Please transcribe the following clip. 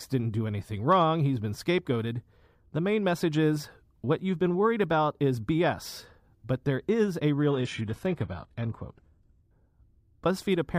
didn't do anything wrong, he's been scapegoated. The main message is, what you've been worried about is BS, but there is a real issue to think about, end quote. BuzzFeed